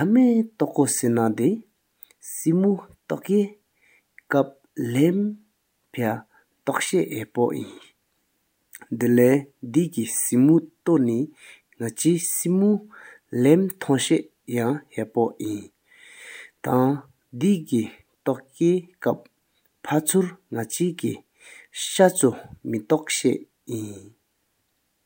མེ་ཐོག་ ཀོ་ སེ་ན་ དེ་ དེ་སྐད་ སེ་མུ་ ཐོགས་ཀྱད་ དཀར་ཕུ་ ཐོག་ཞ་ཚ་ ཧ་པོ་ཨིན། དེ་ལས་ དེ་སྐད་ སེ་མུ་ ཐོག་ ནའི་ ནག་ཆེས་ སེ་མུ་ ལམ་ཐང་ཞ་ ཡོང་ ཧ་པོ་ཨིན། ཐང་ དེ་སྐད་ ཐོགས་ཀྱད་ དཀར་ཕུ་ ཆུར་ནག་ཆེས་ སྐད་ ཞ་ཆོ་མེ་ ཐོག་ཞ་ཨིན།